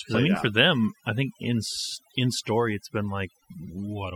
I mean, out. for them, I think in in story, it's been like what a